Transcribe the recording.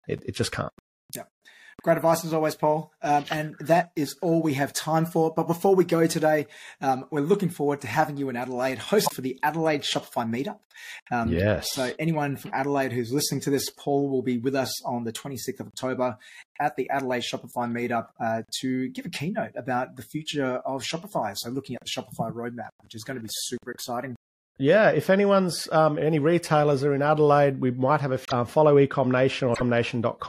It, it just can't. Great advice as always, Paul. Um, and that is all we have time for. But before we go today, um, we're looking forward to having you in Adelaide, hosting for the Adelaide Shopify Meetup. Um, yes. So, anyone from Adelaide who's listening to this, Paul will be with us on the 26th of October at the Adelaide Shopify Meetup uh, to give a keynote about the future of Shopify. So, looking at the Shopify roadmap, which is going to be super exciting. Yeah, if anyone's um, any retailers are in Adelaide, we might have a few Uh, follow Nation or